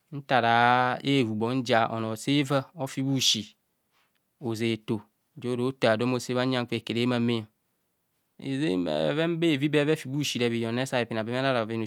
Ntaraa ehubho nzia ono seva ofi bhusi oze eto joro ta dor mmo sebha uyan kwa ekure mame hanzen bheven bhevi beva efi bhusire bhiton sa bhipina fimene ara bheven